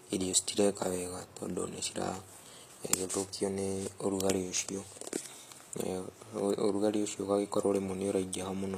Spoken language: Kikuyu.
irio citireka wega tondũ nĩciragĩthũkio nĩ ũrugarĩ ũcio. Ũrugarĩ ũcio ũgagĩkorwo rĩmwe nĩ ũraingĩha mũno